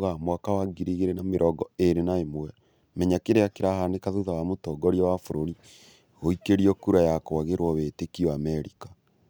Mũgaa mwaka wa ngiri igĩri na mĩrongo ĩri na ĩmwe, Menya kĩrĩa kĩrahanĩka thutha wa mũtongoria wa bũrũri guikĩrio kura ya kwagĩrwo wĩtĩkio Amerika